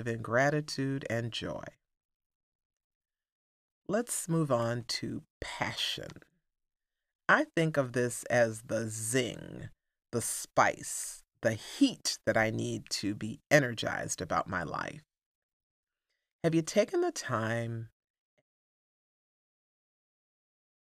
in gratitude and joy. Let's move on to passion. I think of this as the zing, the spice, the heat that I need to be energized about my life. Have you taken the time and made the mental space to discover